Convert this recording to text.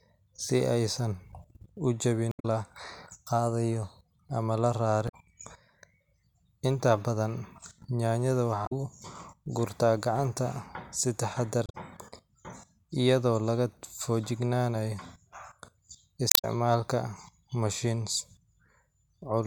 si aysan ujebin laqaadayo ama la rarayo, inta badan nyaanyada waxaa lugu gurta gacanta si taxadar ayado laga fegjignanayo isticmaalka machines